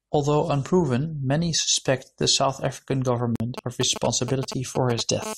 Although unproven, many suspect the South African government of responsibility for his death.